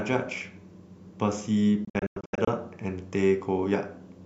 Percy Pennefather and Tay Koh Yat